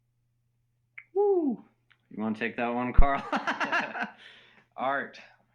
Woo. You want to take that one, Carl? art.